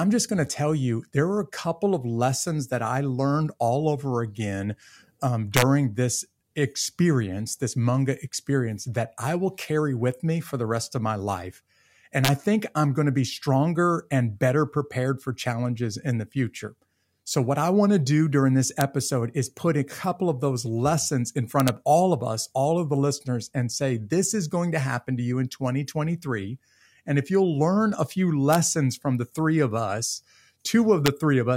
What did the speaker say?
I'm just going to tell you there were a couple of lessons that I learned all over again um, during this experience, this Munga experience, that I will carry with me for the rest of my life. And I think I'm going to be stronger and better prepared for challenges in the future. So, what I want to do during this episode is put a couple of those lessons in front of all of us, all of the listeners, and say, this is going to happen to you in 2023. And if you'll learn a few lessons from the three of us, two of the three of